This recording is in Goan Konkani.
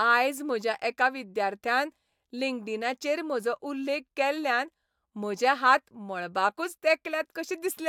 आयज म्हज्या एका विद्यार्थ्यान लिंक्डीनाचेर म्हजो उल्लेख केल्ल्यान म्हजे हात मळबाकच तेंकल्यात कशें दिसलें